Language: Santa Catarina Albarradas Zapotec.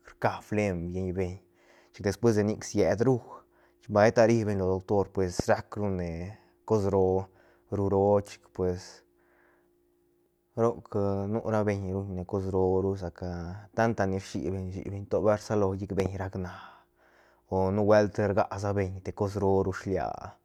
rca blem lleiñ beñ chic despues de nic siet rú chic ba sheta ribeñ lo doctor pues rac rune cos roo rú roo chic pues roc nu ra beiñ ruñne cos roo sa ca tanta ni rshibeñ shïbeñ to bal rsalo llic beiñ rac na o nubuelt rga sabeñ te cos roo ru shilia